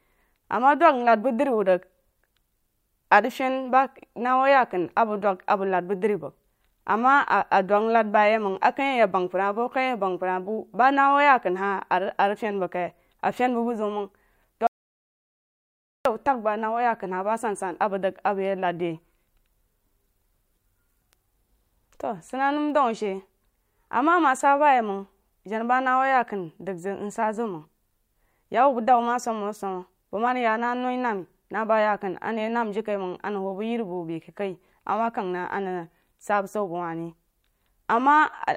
ama dwag nnan bəg dri wu rig arig feni bəg nawuh ayaknu a məg dwag a məg nen bəg dri məg ama a dwag mnan bamyeiməng akai a ye bang mpər hahi bu akai aye bang mpər hahi bu akai aye bang mpən hahi bu ba na wu ayakunu hahi arig feni məg kai? A feni məg buziu məng dwag wu ləg ba na wu a yaknu ba asansan yeí a balg dalg balg yí nen di to sid nam daumshi ama ama sa nam daunshi bam jana ba na wu ayaknu dəg zəg nsa zəg məng yau bəg dau ma som iju asom məg ma rig ya na noi namma na bəg a yaknu anəg ye namma jirikaiməg wu bəg yiribu bəi a ke kə a wo kəg nə anəg sabusu bəg wu ni ama